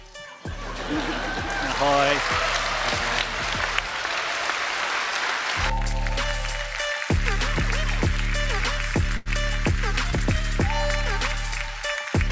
Ahoj!